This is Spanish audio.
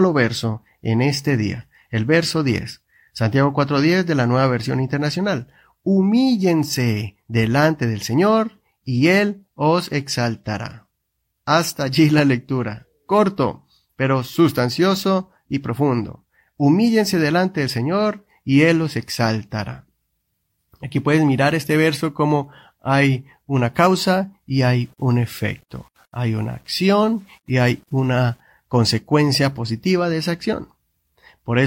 verso en este día, el verso 10. Santiago 4.10 de la nueva versión internacional. Humíllense delante del Señor y Él os exaltará. Hasta allí la lectura. Corto, pero sustancioso y profundo. Humíllense delante del Señor y Él os exaltará. Aquí puedes mirar este verso como hay una causa y hay un efecto. Hay una acción y hay una consecuencia positiva de esa acción. Por